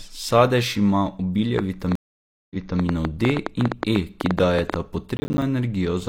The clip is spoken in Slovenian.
sadež ima obilje vitaminov D in E, ki dajeta potrebno energijo